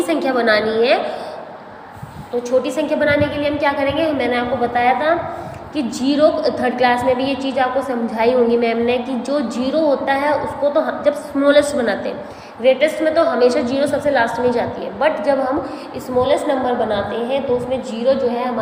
संख्या बनानी है तो छोटी संख्या बनाने के लिए हम क्या करेंगे मैंने आपको बताया था कि जीरो थर्ड क्लास में भी ये चीज़ आपको समझाई होंगी मैम ने कि जो जीरो होता है उसको तो जब स्मॉलेस्ट बनाते हैं ग्रेटेस्ट में तो हमेशा जीरो सबसे लास्ट में जाती है बट जब हम स्मॉलेस्ट नंबर बनाते हैं तो उसमें जीरो जो है